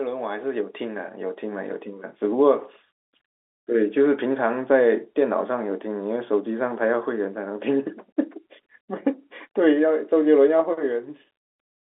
伦，我还是有听的，有听的，有听的。只不过对，就是平常在电脑上有听，因为手机上他要会员才能听。对，要周杰伦要会员。